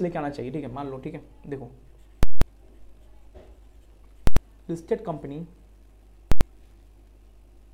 लेके आना चाहिए ठीक है मान लो ठीक है देखो लिस्टेड कंपनी